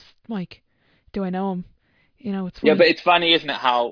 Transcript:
Mike? Do I know him? You know, it's funny. Yeah, but it's funny, isn't it? How